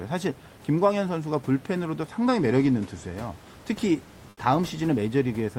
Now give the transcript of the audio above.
사실 김광현 선수가 불펜으로도 상당히 매력 있는 투수예요. 특히 다음 시즌의 메이저리그에서는